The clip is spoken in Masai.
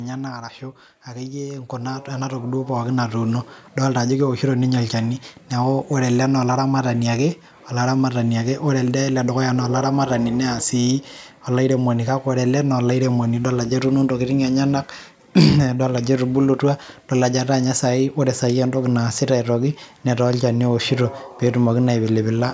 enyanak arashu akeyie enatoki duo pookin natuuno. Idoolta ajo keoshito ninye olchani. Neeku wore ele naa olaramatani ake, olaramatani ake wore elde ledukuya naa olaramatani naa sii olairemoni kake wore ele naa olairemoni idol ajo etuuno intokitin enyanak. Idol ajo etubulutwa, idol ajo etaa ninye sai wore sai entoki naasita aitoki, netaa olchani eoshito peetumoki naa aipilipila